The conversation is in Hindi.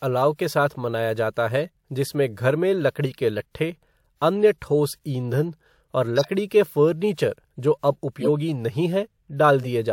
अलाव के साथ मनाया जाता है जिसमें घर में लकड़ी के लट्ठे, अन्य ठोस ईंधन और लकड़ी के फ़र्नीचर जो अब उपयोगी नहीं है डाल दिए